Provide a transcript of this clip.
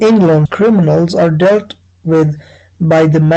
England, criminals are dealt with by the